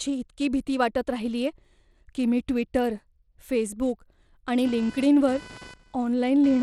इतकी भीती वाटत राहिलीये, की मी ट्विटर, फेसबुक आणि लिंक्डइनवर ऑनलाइन लिहिणंच